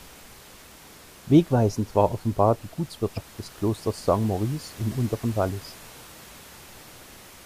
Wegweisend war offenbar die Gutswirtschaft des Klosters Saint-Maurice im unteren Wallis.